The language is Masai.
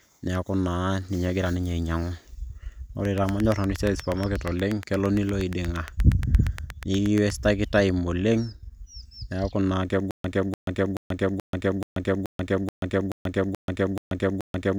neeku naa ninye egira ninye ainyang'u. Ore pamanyor nanu esiai e supermarket oleng',kelo nilo eiding'a. Nikiwestaki time oleng'. Neeku naa kegol